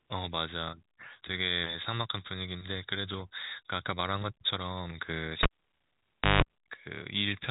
어, 맞아. 되게 삭막한 분위기인데, 그래도 그 아까 말한 것처럼 그 세 그 일